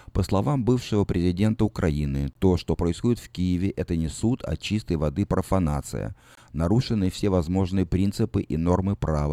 По словам бывшего президента Украины, то, что происходит в Киеве, это не суд, а чистой воды профанация. Нарушены все возможные принципы и нормы права,